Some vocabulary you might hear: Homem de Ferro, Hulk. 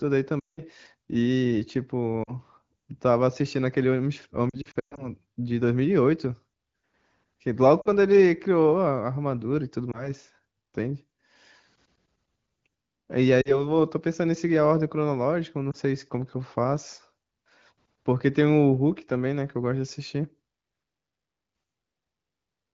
estudei também e, tipo, tava assistindo aquele Homem de Homem de Ferro de 2008. Que Logo quando ele criou a a armadura e tudo mais, entende? E aí vou, tô pensando em seguir a ordem cronológica, eu não sei se- como que eu faço. Porque tem o Hulk também, né, que eu gosto de assistir.